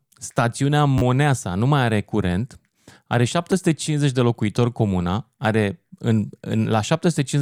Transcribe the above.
stațiunea Moneasa, nu mai are curent, are 750 de locuitori comuna, are în, în, la 750